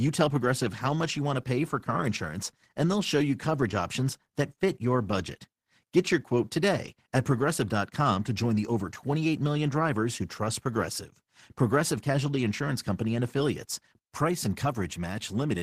You tell Progressive how much you want to pay for car insurance, and they'll show you coverage options that fit your budget. Get your quote today at progressive.com to join the over 28 million drivers who trust Progressive. Progressive Casualty Insurance Company and Affiliates. Price and coverage match limited